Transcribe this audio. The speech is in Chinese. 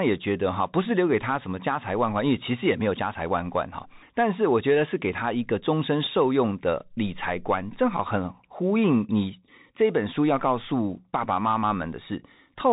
也觉得哈，不是留给他什么家财万贯，因为其实也没有家财万贯哈。但是我觉得是给他一个终身受用的理财观，正好很呼应你这本书要告诉爸爸妈妈们的是：透